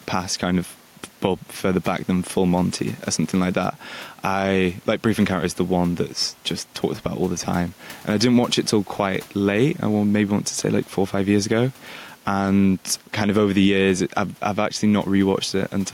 past kind of well further back than Full Monty or something like that. I like Brief Encounter is the one that's just talked about all the time, and I didn't watch it till quite late. I will maybe want to say like four or five years ago, and kind of over the years, I've I've actually not rewatched it until